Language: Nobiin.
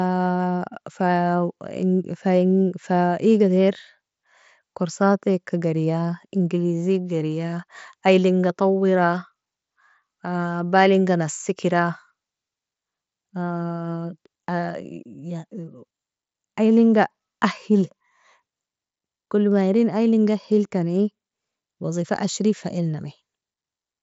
Fa fa fa igatir korsatika gerya, ingilizig gerya, ayilinga tawira, bailinga nasikira, ayilinga اهل. Kolomaerin ayilinga ahilkani wazifa ashri fa ilnami.